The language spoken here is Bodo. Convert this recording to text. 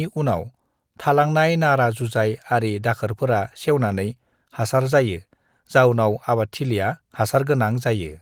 उनाव थालांनाय नारा जुजाइ आरि दाखाफोरा सेवनानै हासार जायो जाउनाव आबादथिलिया हासार गोनां जायो